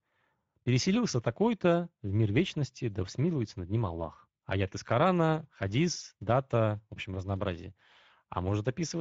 Переселился такой-то в мир вечности, да смилуется над ним Аллах. Аят из Корана, хадис, дата, в общем, разнообразие. А может описываться